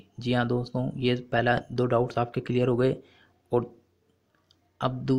जी हाँ दोस्तों ये पहला दो डाउट्स आपके क्लियर हो गए और अब दूस